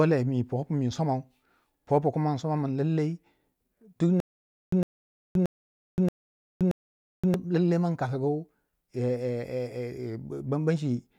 dole po pu mi insomau po pu kuma insoma min lallai duk ner lallai man kasugu bambanci